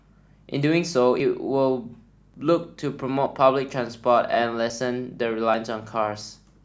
in doing so it will look to promote public transport and lessen the reliance on cars